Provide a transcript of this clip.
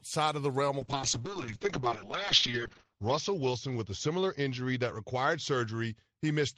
outside of the realm of possibility. Think about it. Last year, Russell Wilson, with a similar injury that required surgery, he missed